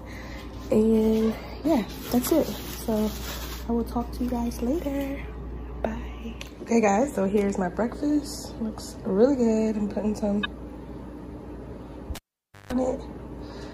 And yeah, that's it. So I will talk to you guys later. Okay guys, so here's my breakfast. Looks really good. I'm putting some on it.